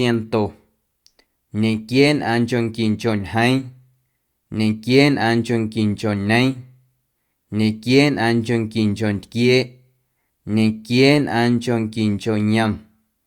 siaⁿnto, ñequieenꞌaaⁿnchonquincho ñjeeⁿ, ñequieenꞌaaⁿnchonquincho ñeeⁿ, ñequieenꞌaaⁿnchonquincho ntquieeꞌ, ñequieenꞌaaⁿnchonquincho yom,